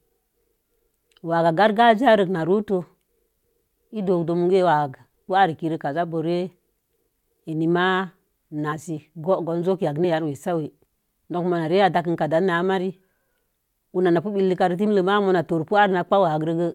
Wagga gagagiya rək n kə ruto i dodon wagga pui arkə kaza bo̱o̱ rə enima nəsə gon zon ya nee yan wesəwə. Nok ma re adakədan naí mareí. Ina na pí bəlika rei temla ma'a pu'are nakgan ka waggi kə.